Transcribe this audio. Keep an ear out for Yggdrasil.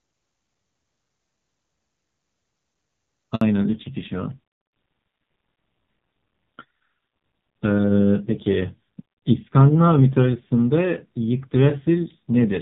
Aynen üç iki şu an. Ee, peki. İskandinav mitolojisinde Yggdrasil nedir?